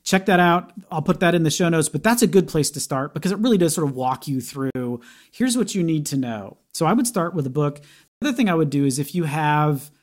Check that out. I'll put that in the show notes, but that's a good place to start because it really does sort of walk you through here's what you need to know. So I would start with a book. other thing I would do is if you have